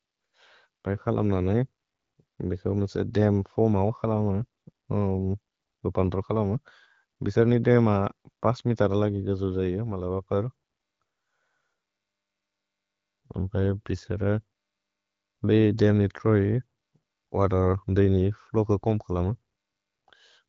बए कलम् न नए। भिसेओ मन्से दएम् फो मौ कलम, योन् गुपन्त्रो कलम। भिसेर नि दएम पस्मितर लगि गजु जैऔ मलब पर्। योन् प्रए बिसेर बए दएम् नि त्रोइ वदर् दएम् नि लोक कोम् कलम।